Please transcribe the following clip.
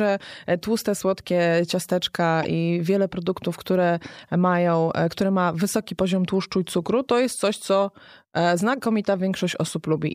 że tłuste, słodkie ciasteczka i wiele produktów, które mają, które ma wysoki poziom tłuszczu i cukru, to jest coś, co E, znakomita większość osób lubi